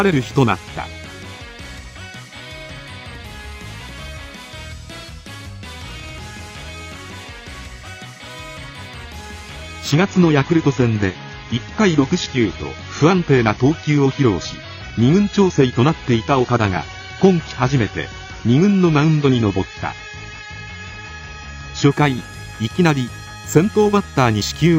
れる日となった。4月のヤクルト戦で、1回6四球と不安定な投球を披露し、2軍調整となっていた岡田が、今季初めて、2軍のマウンドに登った。初回、いきなり、先頭バッターに四球